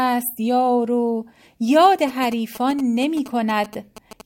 است یار و یاد حریفان نمی کند